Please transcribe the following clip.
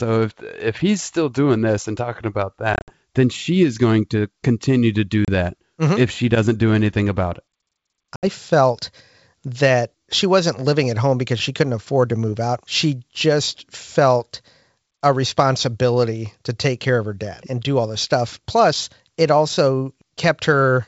So if if he's still doing this and talking about that, then she is going to continue to do that mm-hmm. if she doesn't do anything about it. I felt that she wasn't living at home because she couldn't afford to move out. She just felt a responsibility to take care of her dad and do all this stuff. Plus, it also kept her